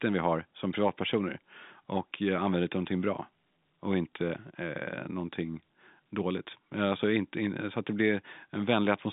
vi har som privatpersoner och eh, använder det till någonting bra och inte eh, någonting dåligt. Eh, alltså inte, in, så att det blir en vänlig